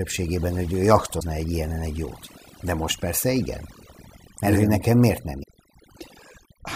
többségében, hogy ő jachtozna egy ilyenen egy jót. De most persze igen. Mert hogy nekem miért nem